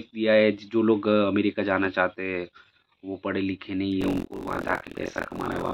दिया है जो लोग अमेरिका जाना चाहते हैं वो पढ़े लिखे नहीं है उनको वहाँ जाके पैसा कमाना है वहाँ